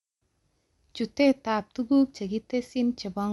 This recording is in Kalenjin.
Chutetab tuguk chekitesyii